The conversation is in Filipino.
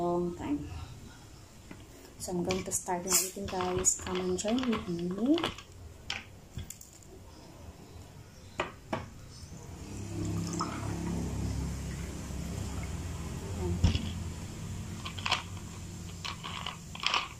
long time. So I'm going to start my eating guys. Come and join with me.